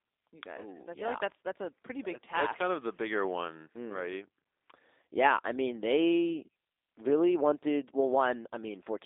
you guys because I feel yeah. like that's that's a pretty big that's, task. That's kind of the bigger one, mm. right? Yeah, I mean they really wanted well one i mean 14